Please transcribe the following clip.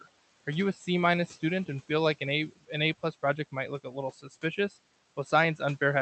Are you a C minus student and feel like an A an A plus project might look a little suspicious? Well, Science Unfair